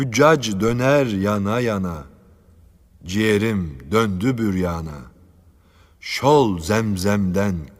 Hüccac döner yana yana, ciğerim döndü büryana. Şol zemzemden